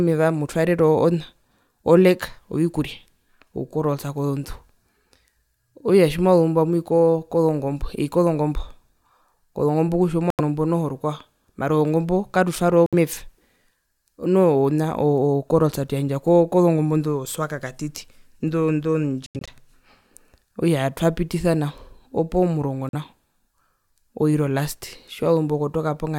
omeya mutwaerera ona oleka ovikuria oukorolsa kozondu okutja tjimwazumbo amwi ko kozongombo ei kozongombo kozongombo okutja omwano mbo noho rukwao mara ozongombo katutwaerere omeva noho ona oukorolsa tuyandja kozongombo indo zo zoswaka katiti indo ndo zondjenda okutja twapitisa nao opomurongo nao oiri olaste tjiwazumbo kotoka ponganda